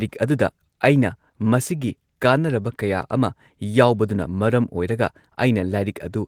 ꯂꯥꯏꯔꯤꯛ ꯑꯗꯨꯗ ꯑꯩꯅ ꯃꯁꯤꯒꯤ ꯀꯥꯟꯅꯔꯕ ꯀꯌꯥ ꯑꯃ ꯌꯥꯎꯕꯗꯨꯅ ꯃꯔꯝ ꯑꯣꯏꯔꯒ ꯑꯩꯅ ꯂꯥꯏꯔꯤꯛ ꯑꯗꯨ